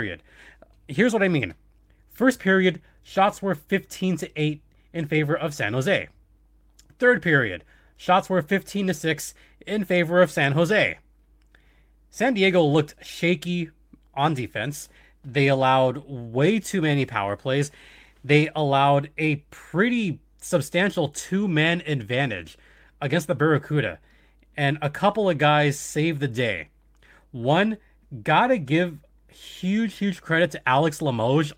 period. Here's what I mean. First period, shots were 15 to 8 in favor of San Jose. Third period, shots were 15 to 6 in favor of San Jose. San Diego looked shaky on defense. They allowed way too many power plays. They allowed a pretty substantial two man advantage against the Barracuda, and a couple of guys saved the day. One, gotta give huge, huge credit to Alex Limoges